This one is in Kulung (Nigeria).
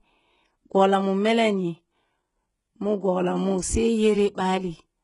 goglar mu mele no mu gogla sai yere bali,